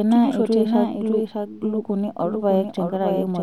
Tujurro tenaa eitu eirag lukuny oolpayek